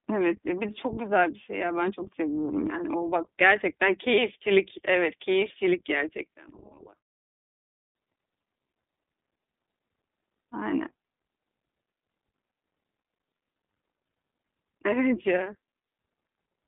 Evet ya bir de çok güzel bir şey ya ben çok seviyorum yani o bak gerçekten keyifçilik evet keyifçilik gerçekten o olay. Aynen evet ya